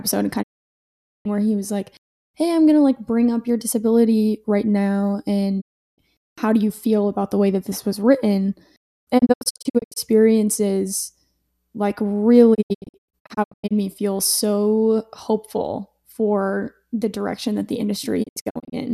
episode and kind where he was like, Hey, I'm gonna like bring up your disability right now and how do you feel about the way that this was written? And those two experiences like really have made me feel so hopeful for the direction that the industry is going in.